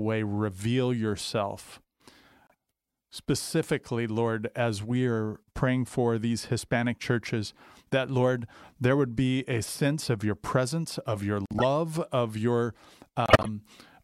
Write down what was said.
way, reveal yourself. Specifically, Lord, as we are praying for these Hispanic churches, that, Lord, there would be a sense of your presence, of your love, of your. Um,